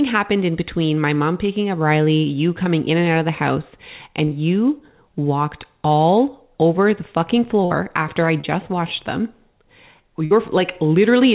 happened in between my mom picking up Riley, you coming in and out of the house, and you walked all over the fucking floor after I just watched them. Your like literally